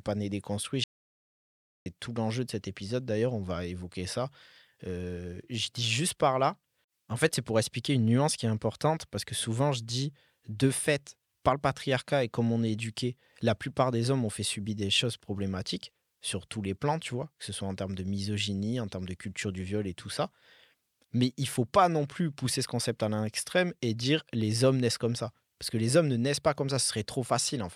pas né déconstruit, tout l'enjeu de cet épisode. D'ailleurs, on va évoquer ça. Euh, je dis juste par là, en fait, c'est pour expliquer une nuance qui est importante parce que souvent je dis, de fait, par le patriarcat et comme on est éduqué, la plupart des hommes ont fait subir des choses problématiques sur tous les plans, tu vois, que ce soit en termes de misogynie, en termes de culture du viol et tout ça mais il faut pas non plus pousser ce concept à l'extrême et dire les hommes naissent comme ça. Parce que les hommes ne naissent pas comme ça, ce serait trop facile en